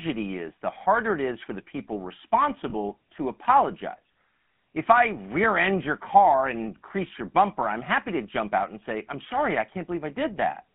is, the harder it is for the people responsible to apologize? If I rear end your car and crease your bumper, I'm happy to jump out and say, I'm sorry, I can't believe I did that.